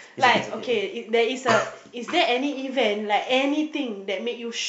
like okay there is a is there any event like anything that made you